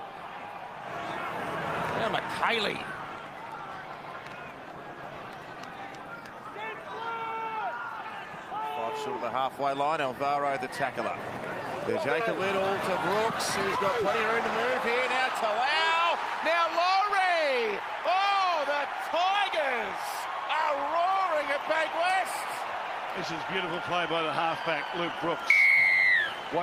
Now McKaylee. Five short of the halfway line, Alvaro the tackler. The Jacob Liddle to Brooks, who's got plenty of room to move here. Now Talau. Now Laurie. Oh, the Tigers are roaring at Bankwest. This is beautiful play by the halfback, Luke Brooks.